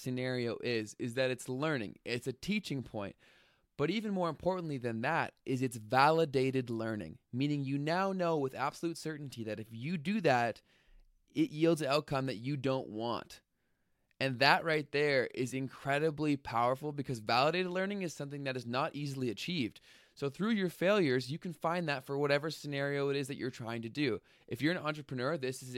scenario is, is that it's learning, it's a teaching point. But even more importantly than that is it's validated learning, meaning you now know with absolute certainty that if you do that, it yields an outcome that you don't want. And that right there is incredibly powerful because validated learning is something that is not easily achieved. So, through your failures, you can find that for whatever scenario it is that you're trying to do. If you're an entrepreneur, this is